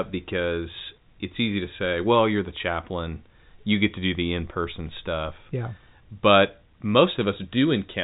up because it's easy to say, well, you're the chaplain, you get to do the in person stuff. Yeah. But most of us do encounter